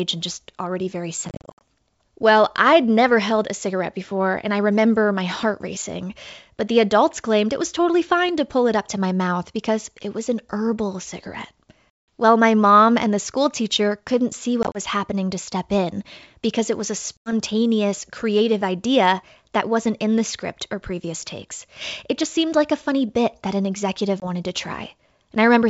and just already very cynical. Well, I'd never held a cigarette before, and I remember my heart racing. But the adults claimed it was totally fine to pull it up to my mouth because it was an herbal cigarette. Well, my mom and the school teacher couldn't see what was happening to step in because it was a spontaneous, creative idea that wasn't in the script or previous takes. It just seemed like a funny bit that an executive wanted to try. And I remember